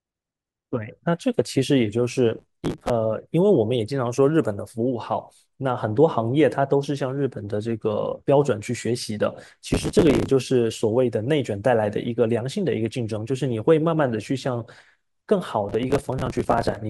对，那这个其实也就是一呃，因为我们也经常说日本的服务好，那很多行业它都是向日本的这个标准去学习的。其实这个也就是所谓的内卷带来的一个良性的一个竞争，就是你会慢慢的去向更好的一个方向去发展。你